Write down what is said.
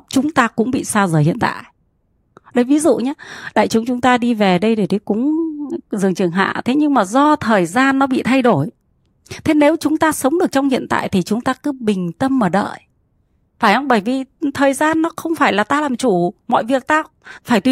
Chúng ta cũng bị xa rời hiện tại đấy ví dụ nhé đại chúng chúng ta đi về đây để đi cúng dường trường hạ thế nhưng mà do thời gian nó bị thay đổi thế nếu chúng ta sống được trong hiện tại thì chúng ta cứ bình tâm mà đợi phải không bởi vì thời gian nó không phải là ta làm chủ mọi việc ta phải tùy